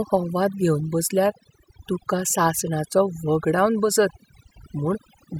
हो वाद घेवन बसल्यार तुका सासणाचो व्हगडावन बसत म्हूण